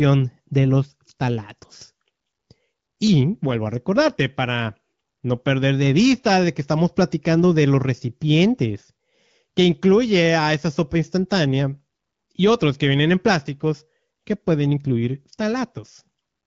de los talatos. Y vuelvo a recordarte para no perder de vista de que estamos platicando de los recipientes, que incluye a esa sopa instantánea y otros que vienen en plásticos que pueden incluir talatos.